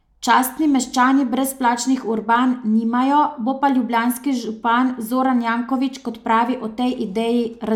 Častni meščani brezplačnih urban nimajo, bo pa ljubljanski župan Zoran Janković, kot pravi, o tej ideji